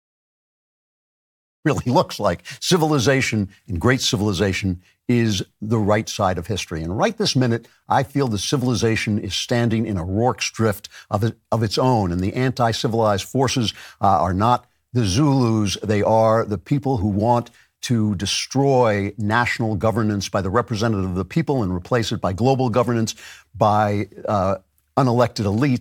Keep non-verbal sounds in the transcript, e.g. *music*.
find out what the wrong side of history *laughs* really looks like. Civilization and great civilization is the right side of history. And right this minute, I feel the civilization is standing in a Rorke's drift of, it, of its own, and the anti civilized forces uh, are not the Zulus, they are the people who want to destroy national governance by the representative of the people and replace it by global governance by uh, unelected elites,